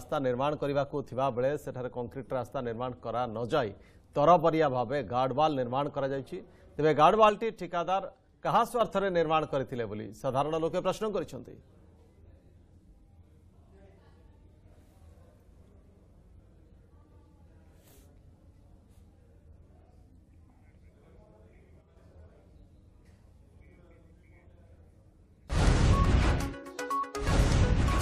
रास्ता निर्माण करने को कंक्रीट रास्ता निर्माण करा न जा तरपरिया भाव गार्डवाल निर्माण करे गार्डवाल्टी ठिकादार क्या स्वार्थ निर्माण करते साधारण लोक प्रश्न करते